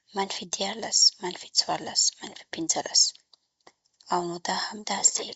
منفي دیارلس منفي څوارلس منفي پنځلس او نو دا همداسی